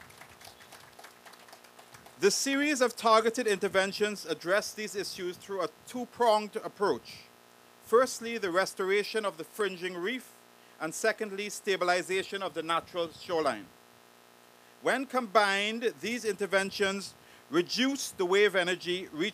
The series of targeted interventions addressed these issues through a two-pronged approach. Firstly, the restoration of the fringing reef, and secondly, stabilization of the natural shoreline. When combined, these interventions reduce the wave energy reaching